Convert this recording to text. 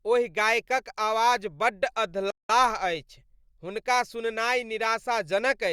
ओहि गायकक आवाज बड्ड अधलाह अछि। हुनका सुननाइ निराशाजनक